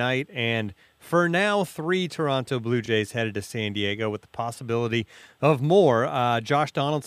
night, and for now, three Toronto Blue Jays headed to San Diego with the possibility of more. Uh, Josh Donaldson,